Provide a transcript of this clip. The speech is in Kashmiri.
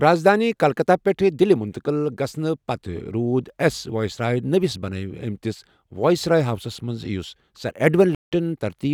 رازدٲنہِ کلکتہ پٮ۪ٹھ دِلہِ مُنتقل گژھنہٕ پتہٕ روٗد ایس وائس رائے نوِس بناونہٕ آمتِس وائس رائے ہاؤسس منز یُس سر ایڈون لیوٹینن ترتیب